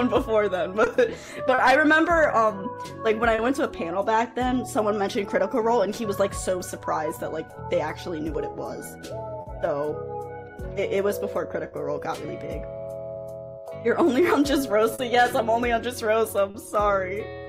before then, but but I remember um like when I went to a panel back then, someone mentioned Critical Role, and he was like so surprised that like they actually knew what it was. So it, it was before Critical Role got really big. You're only on Dressrosa? Yes, I'm only on Dressrosa. I'm sorry.